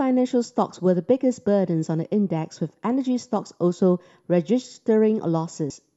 financial stocks were the biggest burdens on the index with energy stocks also registering a losses